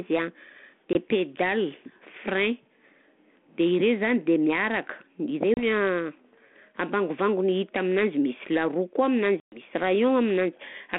a, de pédale, frein, de ireo zany de miaraka, ireny an ambangovangony hita aminanzy: misy laroa koà aminanzy, misy rayon aminanjy,